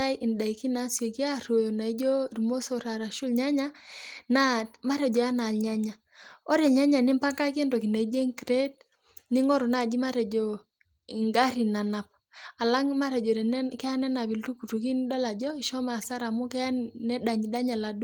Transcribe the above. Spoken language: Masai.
indaikin naasioki arroyo naijo irmosor arashu irnyanya naa matejo enaa irnyanya, oree irnyanya nipangaki entoki naijo enkireet ning'oru naaji matejo engari nanap alang' matejo keya nanap iltukutuki nidol ajo ishomo asara amu keya nedany danya laduoo